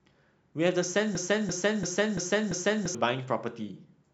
we have the sense buying property